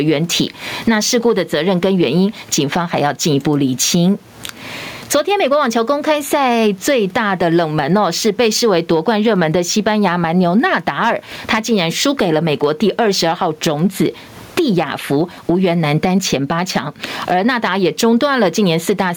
缘体。那事故的责任跟原因，警方还要进一步厘清。昨天，美国网球公开赛最大的冷门哦，是被视为夺冠热门的西班牙蛮牛纳达尔，他竟然输给了美国第二十二号种子蒂亚福，无缘男单前八强。而纳达也中断了今年四大